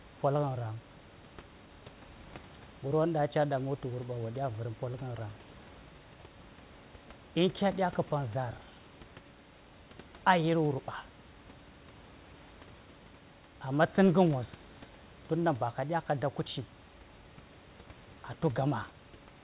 pol ngən raŋ, ngər won ɗaŋ a caa mə wutu wurɓa wa ɗya vərəm pol ngən raŋ ngər won ɗaŋ a caa mə wutu wurɓa wa ɗya kə pan zaar a yir wurɓa amma tsən ngən wos tun ɗan ba ka ɗya ka nda kuci a tu gama